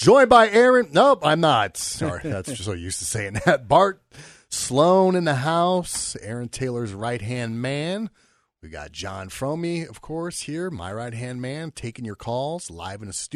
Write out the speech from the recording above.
Joined by Aaron. Nope, I'm not. Sorry, that's just so used to saying that. Bart Sloan in the house, Aaron Taylor's right hand man. We got John Fromey, of course, here, my right hand man, taking your calls live in a